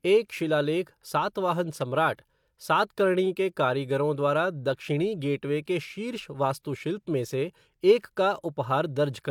एक शिलालेख सातवाहन सम्राट, सातकर्णी के कारीगरों द्वारा दक्षिणी गेटवे के शीर्ष वास्तुशिल्प में से एक का उपहार दर्ज